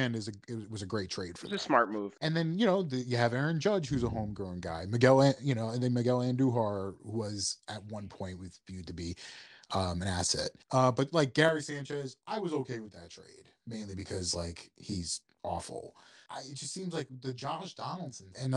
is a it was a great trade for. It's them. a smart move. And then you know the, you have Aaron Judge, who's a homegrown guy, Miguel, you know, and then Miguel Andujar was at one point was viewed to be um, an asset. Uh, but like Gary Sanchez, I was okay with that trade mainly because like he's awful. I, it just seems like the Josh Donaldson, and